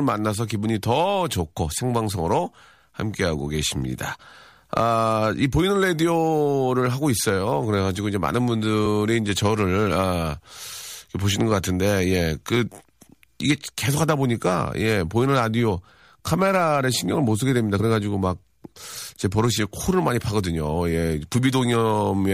만나서 기분이 더 좋고 생방송으로 함께하고 계십니다. 아, 이 보이는 라디오를 하고 있어요. 그래가지고 이제 많은 분들이 이제 저를, 아, 보시는 것 같은데, 예, 그, 이게 계속 하다 보니까, 예, 보이는 라디오, 카메라를 신경을 못 쓰게 됩니다. 그래가지고 막, 제 버릇이 코를 많이 파거든요. 예, 부비동염에